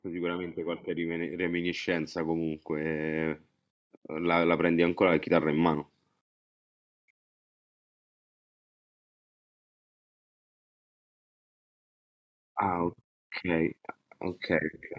sicuramente qualche rimene- reminiscenza comunque, eh, la, la prendi ancora la chitarra in mano. Ah, ok, ok,